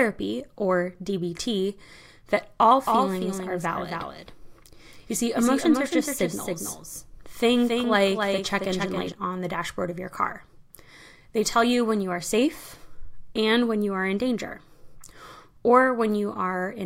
therapy, or DBT, that all feelings are valid. You see, emotions are just signals. Think like the check engine light on the dashboard of your car. They tell you when you are safe and when you are in danger, or when you are in